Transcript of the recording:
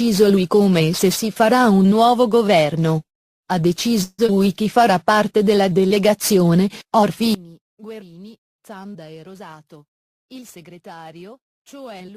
deciso lui come e se si farà un nuovo governo. Ha deciso lui chi farà parte della delegazione, Orfini, Guerini, Zanda e Rosato. Il segretario, cioè lui,